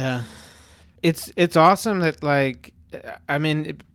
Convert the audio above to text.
Yeah. It's, it's awesome that, like, I mean,